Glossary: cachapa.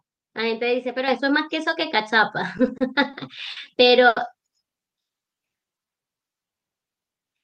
La gente dice, pero eso es más queso que cachapa. Pero